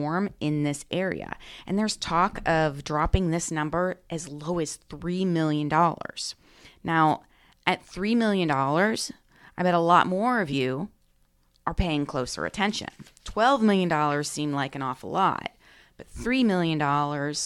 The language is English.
in this area. And there's talk of dropping this number as low as $3 million. Now, at $3 million, I bet a lot more of you are paying closer attention. $12 million seemed like an awful lot, but $3 million,